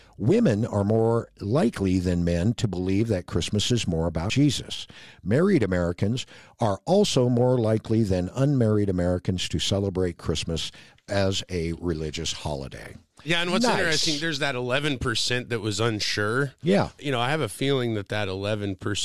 women are more likely than men to believe that Christmas is more about Jesus. Married Americans are also more likely than unmarried Americans to celebrate Christmas as a religious holiday. Yeah, and what's nice. interesting, there's that 11% that was unsure. Yeah. You know, I have a feeling that that 11%